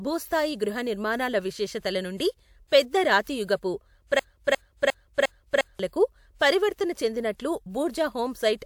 భూ స్థాయి గృహనిర్మాణ విశేషతల నుండి పెద్ద రాతియుగపు, నిర్మాణాలకు పరివర్తన చెందినట్లు బుర్జాహోం సైట్